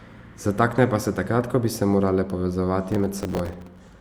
Zatakne pa se takrat, ko bi se morale povezovati med seboj.